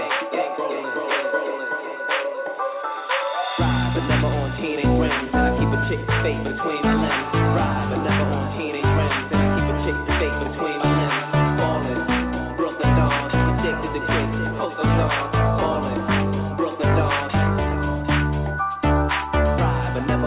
teenage friends, and I keep a chick fake between my limbs. Ride, but never on teenage friends, and I keep a chick fake between my limbs. Falling, Brooklyn Don, addicted to grace, hope I'm gone. Falling, Brooklyn Don. Ride, but never